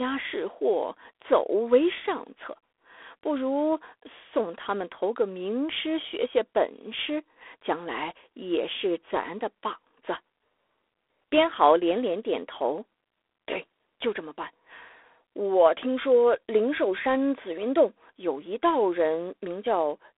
家是祸，走为上策。不如送他们投个名师学些本事，将来也是咱的膀子。编豪连连点头：“对，就这么办。我听说灵寿山紫云洞有一道人，名叫